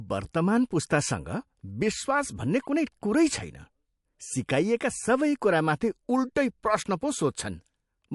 वर्तमान पुस्तासँग विश्वास भन्ने कुनै कुरै छैन। सिकाइएका सबै कुरामाथि उल्टै प्रश्न पो सोध्छन्।